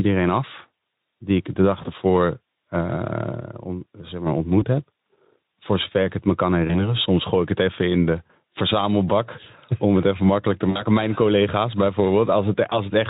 iedereen af die ik de dag ervoor eh, on, zeg maar ontmoet heb. Voor zover ik het me kan herinneren. Soms gooi ik het even in de verzamelbak. Om het even makkelijk te maken. Mijn collega's bijvoorbeeld. Als het, als het echt